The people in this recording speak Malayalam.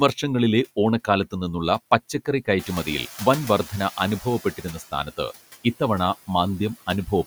വർഷങ്ങളിലെ ഓണക്കാലത്തു നിന്നുള്ള പച്ചക്കറി കയറ്റുമതിയിൽ വൻ വർധന അനുഭവപ്പെട്ടിരുന്ന സ്ഥാനത്ത് ഇത്തവണ മാന്ദ്യം അനുഭവപ്പെടുന്നു